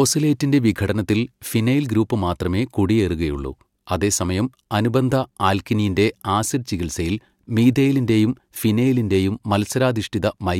ടോസിലേറ്റിന്റെ വിഘടനത്തിൽ phenyl group മാത്രമേ കുടിയേറുകയുള്ളൂ. അതേസമയം അനുബന്ധ ആൽക്കീനിന്റെ ആസിഡ് ചികിത്സയിൽ മീഥൈലിന്റെയും ഫിനൈലിന്റെയും മത്സരാധിഷ്ഠിത